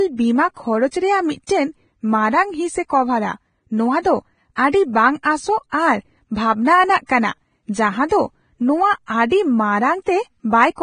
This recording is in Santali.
ᱵᱤᱢᱟᱹ ᱠᱷᱚᱨᱚᱪ ᱨᱮᱭᱟᱜ ᱢᱤᱫᱴᱟᱝ ᱢᱟᱨᱟᱝ ᱦᱤᱸᱥᱮ ᱠᱚᱵᱷᱟᱨᱟ ᱾ᱱᱚᱶᱟ ᱫᱚ ᱟᱹᱰᱤ ᱵᱟᱝ ᱟᱥᱚᱜ ᱟᱨ ᱵᱷᱟᱵᱱᱟ ᱟᱱᱟᱜ ᱠᱟᱱᱟ ᱡᱟᱦᱟᱸ ᱫᱚ ᱱᱚᱶᱟ ᱟᱹᱰᱤ ᱢᱟᱨᱟᱝᱛᱮ ᱵᱟᱭ